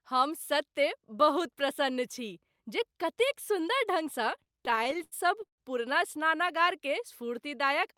हम सत्ते बहुत प्रसन्न छी जे कतेक सुन्दर ढंग सँ टाइल सब पुरना स्नानागार के स्फूर्तिदायक